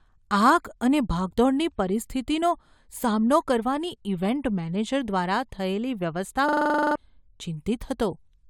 આગ અને ભાગદોડની પરિસ્થિતિનો સામનો કરવાની ઇવેન્ટ મેનેજર દ્વારા થયેલી વ્યવસ્થા ચિંતિત હતો.